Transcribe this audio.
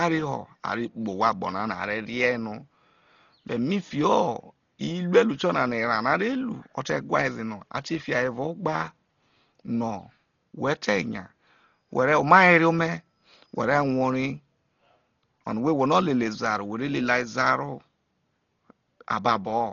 ho̠ are kpe ohwo akpo̠ nano a re̠ rie no but fiki irueru tionano̠ erao na areru o̠ te̠ wha eze no̠ ate̠ fiai ho̠ evao ogba no̠ whe̠te̠ nya where rie oma were ome̠ whe̠ re̠ rue̠ eni o̠no̠ whe gwolo lelezaro whe re klei zaro ababo